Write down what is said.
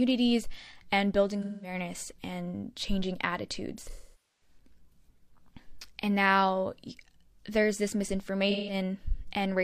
communities and building awareness and changing attitudes. And now there's this misinformation and